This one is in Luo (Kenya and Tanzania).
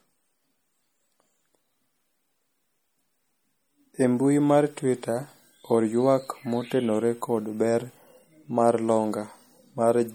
e mbui mar twita or ywak motenore kod ber mar longa mar